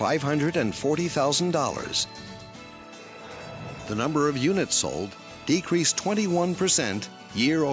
$540,000. The number of units sold decreased 21% year